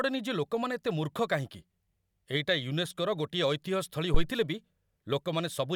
ପଡ଼େନି ଯେ ଲୋକମାନେ ଏତେ ମୂର୍ଖ କାହିଁକି? ଏଇଟା 'ୟୁନେସ୍କୋ'ର ଗୋଟିଏ ଐତିହ୍ୟ ସ୍ଥଳୀ ହେଇଥିଲେ ବି ଲୋକମାନେ ସବୁ